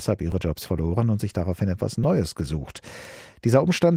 deshalb ihre Jobs verloren und sich daraufhin etwas Neues gesucht. Dieser Umstand